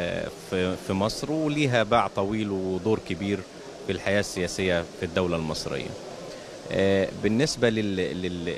آه، في مصر وليها باع طويل ودور كبير في الحياة السياسية في الدولة المصرية آه، بالنسبة